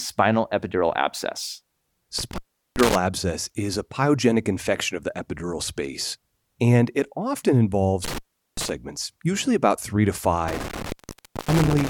spinal epidural abscess? abscess is a pyogenic infection of the epidural space, and it often involves segments, usually about three to five,